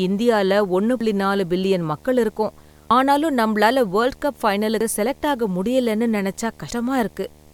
இந்தியால ஒன்னு புள்ளி நாலு பில்லியன் மக்கள் இருக்கோம் ஆனாலும் நம்மளால வேல்ட் கப் ஃபைனலுக்கு செலக்ட் ஆக முடியலன்னு நெனச்சா கஷ்டமா இருக்கு.